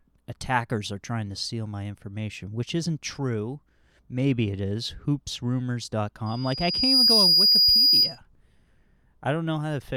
attackers are trying to steal my information, which isn't true. Maybe it is. Hoopsrumors.com. Like I can't even go on Wikipedia. I don't know how to